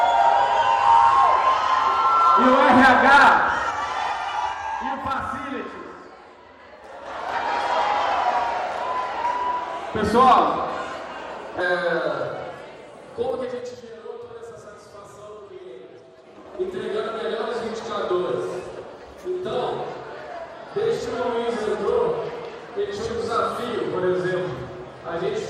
Pessoal, é, como que a gente gerou toda essa satisfação do cliente? Entregando melhores indicadores. Então, desde que o Luiz entrou, ele tinha um desafio, por exemplo. A gente